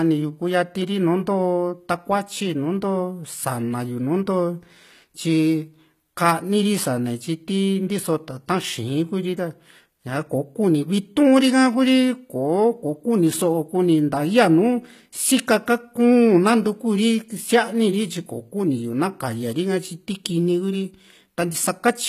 yu kuu yati ri nùù into takuatyi nùù into sa´naa yu tyi kaani ri sanae tyi ti ntiso tata´n xii´n Kuri ra ñaa koo kuni viitu tika ku´ri kò´o ko kuniso kuni yu nta yanu sika ka´kun nantuku ri sia´ni ri kò´o kuni yu ña na kaya´a ri ka tyi ti kini kuu ri ta ntisa katyi